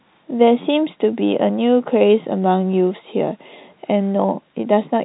there seems to be A new craze among youths here and no IT does not